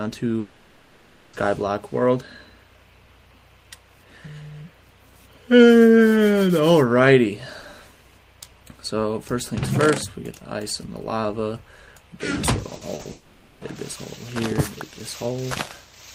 onto Skyblock world. And alrighty. So first things first, we get the ice and the lava. Dig this little hole dig this hole here, dig this hole